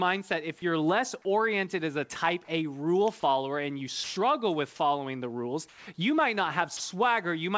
mindset, if you're less oriented as a type A rule follower and you struggle with following the rules, you might not have swagger, you might